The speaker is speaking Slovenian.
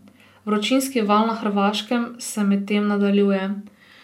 Vročinski val na Hrvaškem se medtem nadaljuje.